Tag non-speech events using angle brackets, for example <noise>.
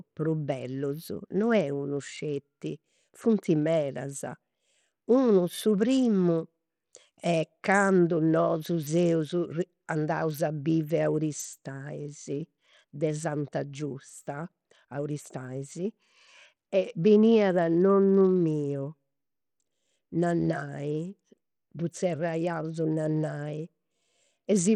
prus bellus, non est unu sceti, funt medas. Unu, su primu, est candu nosu seus <hesitation> andaus a bivi a Aristanis, de Santa Giusta, a Aristanis, beniat nonnu miu, nanai, ddu zerraius nannai e si